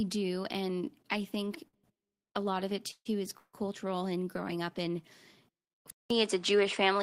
do and I think a lot of it too is cultural and growing up in for me it's a Jewish family, for you it's a